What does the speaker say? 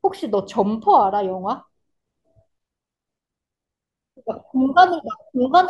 혹시 너 점퍼 알아, 영화? 막 공간을 막, 공간을